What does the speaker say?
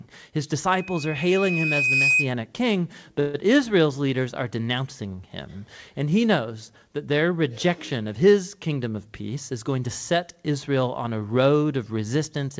His disciples are hailing him as the messianic king, but Israel's leaders are denouncing him. And he knows that their rejection of his kingdom of peace is going to set Israel on a road of resistance